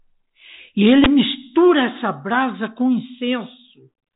E ele mistura essa brasa com incenso.